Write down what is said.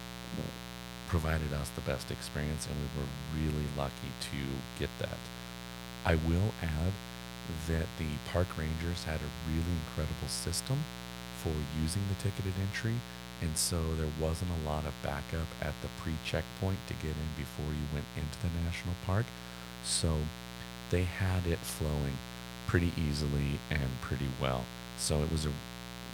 provided us the best experience, and we were really lucky to get that. I will add that the park rangers had a really incredible system for using the ticketed entry, and so there wasn't a lot of backup at the pre checkpoint to get in before you went into the national park. So they had it flowing pretty easily and pretty well. So it was a,